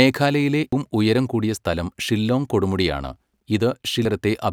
മേഘാലയയിലെ ഏറ്റവും ഉയരം കൂടിയ സ്ഥലം ഷില്ലോങ് കൊടുമുടിയാണ്, ഇത് ഷില്ലോംഗ് നഗരത്തെ